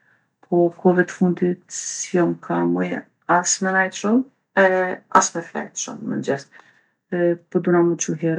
Po kohve t'fundit s'jom kah muj as me nejtë shumë e as me flejtë shumë n'mëngjez. Po duhna mu çu herët